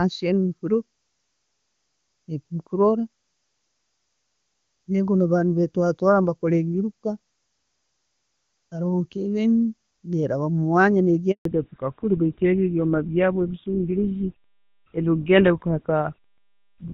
hansi kurora ego nebakuba nebetwara twara nebakora ebiruka, haroho nke enjonji, ne raba omumwanya negenda nehiika kuli ne'ebyoma byabu ebizingurizi nambire